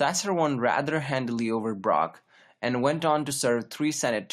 Sasser won rather handily over Brock, and went on to serve three Senate